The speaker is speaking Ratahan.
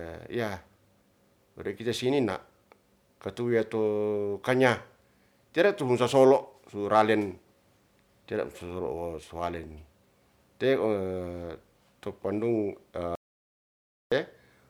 ya' ore kita sini na' katu ya to kanya tera tu mu sa solo, su ralen tera su solo su walen. Te to pondung kite,